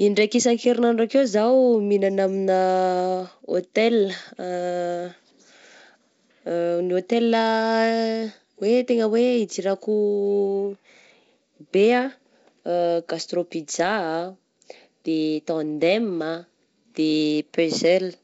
Indraika isan-kerinandro akeo zaho mihignana amigna hotel, ny hotel hoe tegna hoe hidirako be ah: Gastro pizza ah, de tend'M ah, de Puzzle.